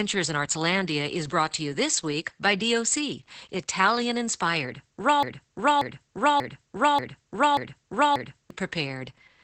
Adventures in Artslandia is brought to you this week by DOC, Italian inspired, raw prepared.